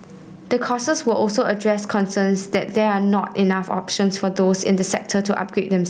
the courses will also address concerns that there are not enough options for those in the sector to upgrade